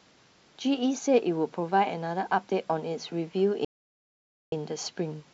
G E said it will provide another update on its review in the spring